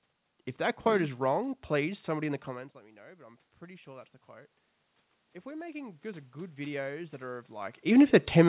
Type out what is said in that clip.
If that quote is mm. wrong, please somebody in the comments let me know, but I'm pretty sure that's the quote. If we're making good, good videos that are of like, even if they're 10